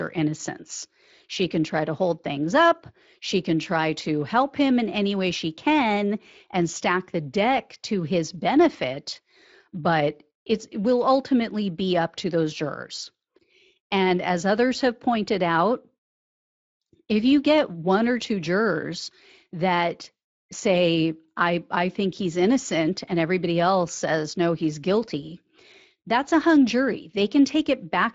or innocence. She can try to hold things up. She can try to help him in any way she can and stack the deck to his benefit. But it's, it will ultimately be up to those jurors. And as others have pointed out, if you get one or two jurors that say, I, I think he's innocent, and everybody else says, no, he's guilty, that's a hung jury. They can take it back